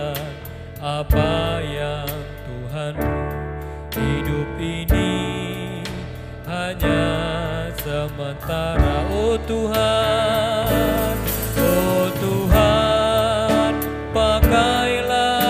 apa yang Tuhan hidup ini hanya sementara oh Tuhan